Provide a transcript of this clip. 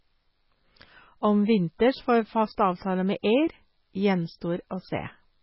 Om Winters får fast avtale med Ayr, gjenstår å se.